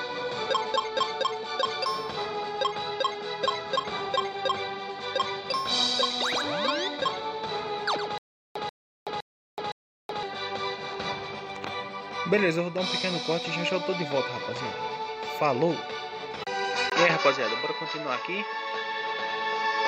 Beleza, eu vou dar um pequeno corte e já já eu tô de volta, rapaziada. Falou! E aí, rapaziada, bora continuar aqui.